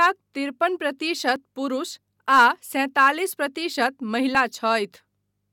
तिरपन प्रतिशत पुरुष आ सैंतालिस प्रतिशत महिला छथि ।